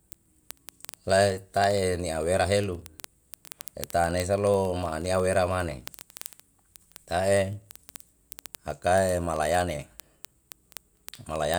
lae tae ni'a wera helu eta nesa lo ma'anea wera mane tae makae malayane malayane